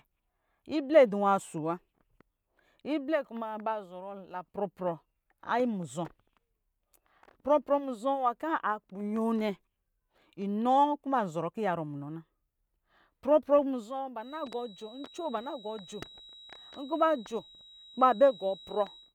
iblɛ kumɛ ba zɔrɔ la pɔprpɔ amu zɔ pɔprɔ muzɔ nwankɔ a kpunyo nɛ, inɔ wa kɔ baa zɔrɔ kiyarɔ munɔ na pɔrɔ muzɔ nɛ nco ba na gɔɔ jō nkɔ ba jō kɔ ba bɛ gɔɔ prɔ